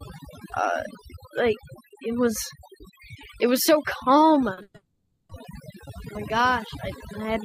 uh, like it was, it was so calm. Oh my gosh, I, I had